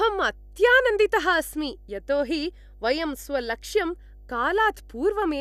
अहम् अत्यानन्दितः अस्मि यतो हि वयं स्वलक्ष्यं कालात् पूर्वमेव